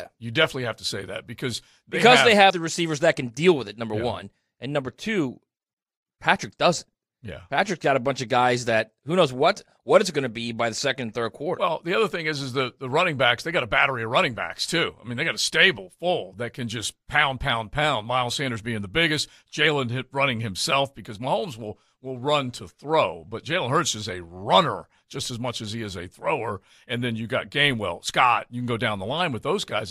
you definitely have to say that because they because have, they have the receivers that can deal with it. Number yeah. one and number two, Patrick doesn't. Yeah. Patrick's got a bunch of guys that who knows what what it's going to be by the second and third quarter. Well, the other thing is is the, the running backs, they got a battery of running backs too. I mean, they got a stable full that can just pound, pound, pound. Miles Sanders being the biggest, Jalen hit running himself because Mahomes will will run to throw, but Jalen Hurts is a runner just as much as he is a thrower. And then you got Gainwell, Scott. You can go down the line with those guys